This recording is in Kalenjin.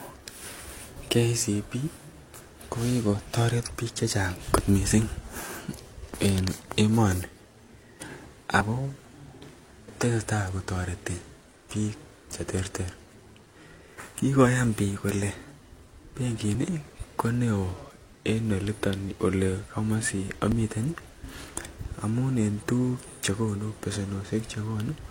KCB ko ki kotoret bik chechang kot mising en emoni ako tesetai kotoreti bik Che terter kikoyan bik kole benkini ko neo eng komasi a miten amun en besenwogik Che konu